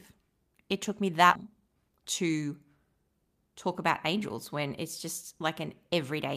it took me that long to talk about angels when it's just like an everyday